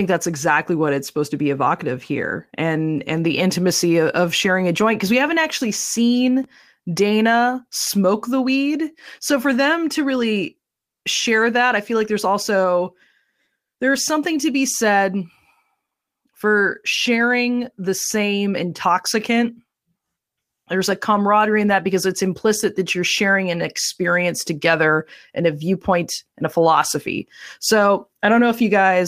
that's exactly what it's supposed to be evocative here and and the intimacy of, of sharing a joint because we haven't actually seen dana smoke the weed so for them to really share that. I feel like there's also there's something to be said for sharing the same intoxicant. There's a camaraderie in that because it's implicit that you're sharing an experience together and a viewpoint and a philosophy. So I don't know if you guys